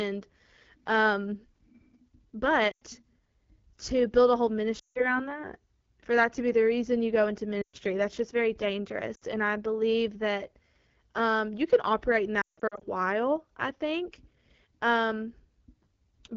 end. Um, but to build a whole ministry that, for that to be the reason you go into ministry, that's just very dangerous. And I believe that um, you can operate in that for a while, I think. Um,